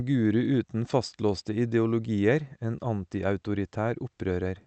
guru uten fastlåste ideologier, en antiautoritær opprører.